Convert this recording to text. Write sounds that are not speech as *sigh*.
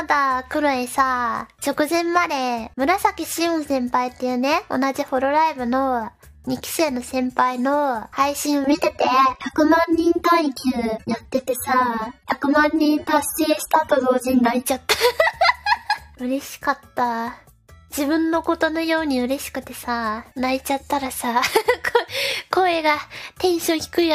本くるえさ、直前まで、紫しおん先輩っていうね、同じホロライブの、2期生の先輩の配信を見てて、100万人単位級やっててさ、100万人達成したと同時に泣いちゃった *laughs* 嬉しかった。自分のことのように嬉しくてさ、泣いちゃったらさ *laughs* 声がテンション低い